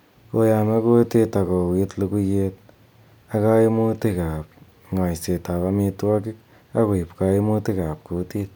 ko yame kutit ak ko uit luguiyet ak kaimutig ab ng'aiset ab amitwogig ak koib kaimutig ab kutit